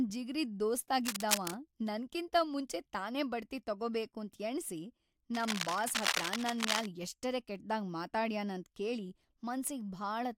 ಜಿಗ್ರೀ ದೋಸ್ತಾಗಿದ್ದಾವ ನನಕಿಂತ ಮುಂಚೆ ತಾನೇ ಬಡ್ತಿ ತಕೋಬೇಕಂತ್‌ ಎಣ್ಸಿ ನಮ್‌ ಬಾಸ್‌ ಹತ್ರ ನನ ಮ್ಯಾಲ್‌ ಎಷ್ಟರೆ ಕೆಟ್ದಾಗ್‌ ಮಾತಾಡ್ಯಾನಂತ್‌ ಕೇಳಿ ಮನ್ಸಿಗ್‌ ಭಾಳ